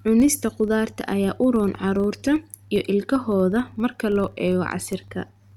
Cunista khudaarta ayaa u roon carruurta (iyo ilkahooda) marka loo eego casiirka.